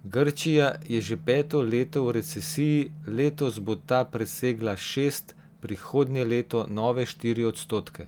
Grčija je že peto leto v recesiji, letos bo ta presegla šest, prihodnje leto nove štiri odstotke.